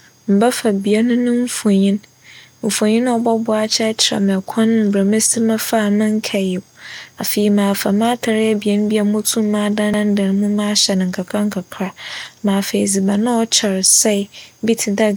mebɛfa bea no ne mfonyin. Mfonyin a ͻbͻboa akyerɛkyerɛ me kwan mbrɛ mebesi bɛfaa mennkɛyew. Afei m'afa m'atar ebien bi a motum m'adandan mu ahyɛ no nkakrankakra, m'afa edziban a ͻkyɛr sɛɛ bi tse dɛ